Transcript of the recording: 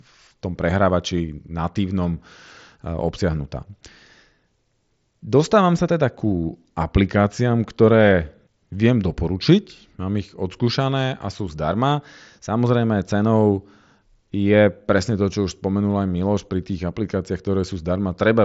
v tom prehrávači natívnom e, obsiahnutá. Dostávam sa teda ku aplikáciám, ktoré viem doporučiť, mám ich odskúšané a sú zdarma. Samozrejme cenou je presne to, čo už spomenul aj Miloš pri tých aplikáciách, ktoré sú zdarma. Treba